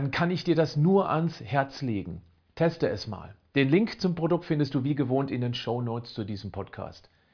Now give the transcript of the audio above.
dann kann ich dir das nur ans Herz legen. Teste es mal. Den Link zum Produkt findest du wie gewohnt in den Show Notes zu diesem Podcast.